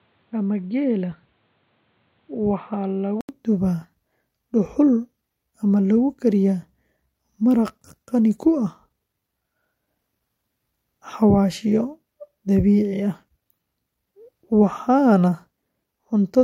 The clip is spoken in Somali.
ama geela waxaa lagu dubaa dhuxul ama lagu kariyaa maraq qani ku ah xawaashyo dabiici ah, waxaana cuntadooda